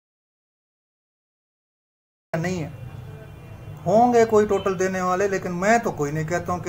نہیں ہے ہوں گے کوئی ٹوٹل دینے والے لیکن میں تو کوئی نہیں کہتا ہوں کہ